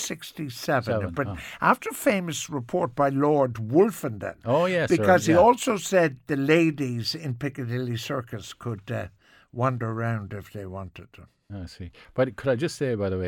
Seven, but oh. after a famous report by Lord Wolfenden. Oh, yes. Because sir, yeah. he also said the ladies in Piccadilly Circus could uh, wander around if they wanted to. I see. But could I just say, by the way,